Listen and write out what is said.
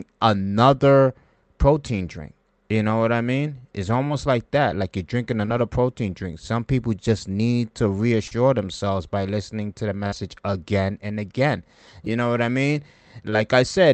another protein drink. You know what I mean? It's almost like that, like you're drinking another protein drink. Some people just need to reassure themselves by listening to the message again and again. You know what I mean? Like I said,